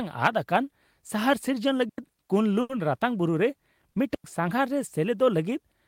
ᱟᱫ ᱟᱠᱟᱱ ᱥᱟᱦᱟᱨ ᱥᱤᱨᱡᱚᱱ ᱞᱟᱹᱜᱤᱫ ᱠᱩᱱᱼᱞᱩᱱ ᱨᱟᱛᱟᱝ ᱵᱩᱨᱩ ᱨᱮ ᱢᱤᱫᱴᱟᱝ ᱥᱟᱸᱜᱷᱟᱨ ᱨᱮ ᱥᱮᱞᱮᱫᱚᱜ ᱞᱟᱹᱜᱤᱫ